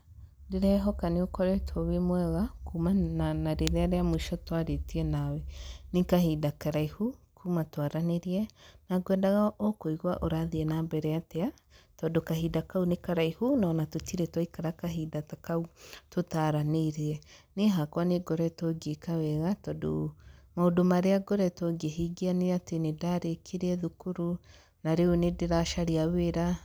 Ndĩrehoka nĩ ũkoretwo wĩ mwega, kumana na rĩrĩa rĩa mũico twarĩtie nawe. Nĩ kahinda karaihu, kuuma twaranĩrie. Na ngwendaga o kũigua ũrathiĩ na mbere atĩa, tondũ kahinda kau nĩ karaihu no ona tũtirĩ twaikara kahinda ta kau tũtaranĩirie. Niĩ hakwa nĩ ngoretwo ngĩka wega, tondũ maũndũ marĩa ngoretwo ngĩhingia nĩ atĩ nĩ ndarĩkirie thukuru, na rĩu nĩ ndĩracaria wĩra,